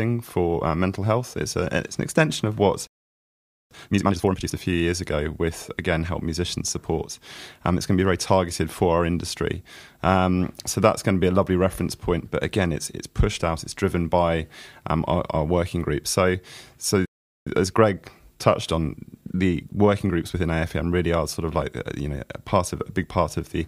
for uh, mental health. It's a it's an extension of what Music Managers Forum produced a few years ago with again help musicians support. Um, it's going to be very targeted for our industry. Um, so that's going to be a lovely reference point. But again, it's it's pushed out. It's driven by um, our, our, working group. So so as Greg touched on, the working groups within AFEM really are sort of like uh, you know a part of a big part of the